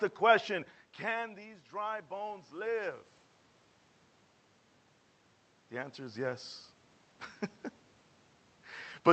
the question can these dry bones live? The answer is yes. but